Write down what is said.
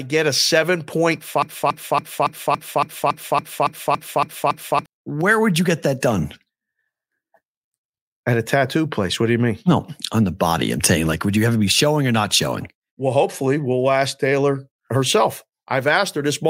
get a 7.5 where would you get that done? At a tattoo place. What do you mean? No, on the body. I'm saying, like, would you have to be showing or not showing? Well, hopefully, we'll ask Taylor herself. I've asked her this